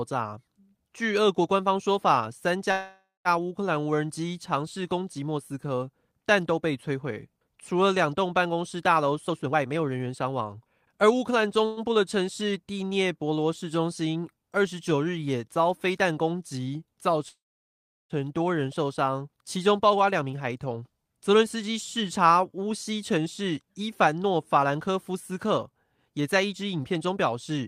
炸。据俄国官方说法，三架乌克兰无人机尝试攻击莫斯科，但都被摧毁。除了两栋办公室大楼受损外，没有人员伤亡。而乌克兰中部的城市蒂涅博罗市中心。二十九日也遭飞弹攻击，造成多人受伤，其中包括两名孩童。泽伦斯基视察乌西城市伊凡诺法兰科夫斯克，也在一支影片中表示，